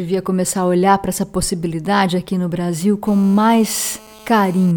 devia começar a olhar para essa possibilidade aqui no Brasil com mais carinho,